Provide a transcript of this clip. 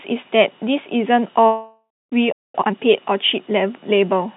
is that this isn't all free or unpaid or cheap lamb labour